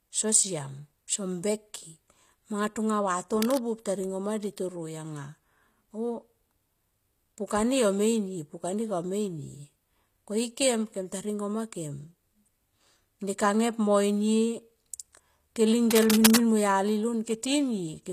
so siam tson bek ke manga tonga vatono buop ta ringo madi toroi anga oh pukani ome inie pukani okam inie ko ikem kem ta ringoma kem nekangep mo inie ke ling del min min mo yali lon ke tinie